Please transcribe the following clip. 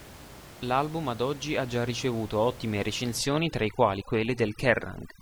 L'album ad oggi ha già ricevuto ottime recensioni tra i quali quelle del Kerrang!